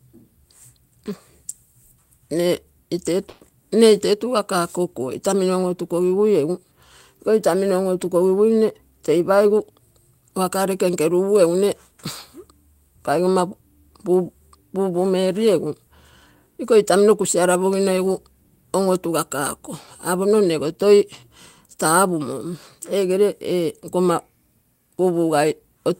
Nne ite otugakakokuo, itemino on-otukogigui egu, iko itaminio on-otukogiguine tei paigi ulaakale kenkerugugu egu nne paigomala bubu meri egu iko itamino kusiarapogino egu on-otugakako. Apomino nnego toi tapumom egere e nkoma bubu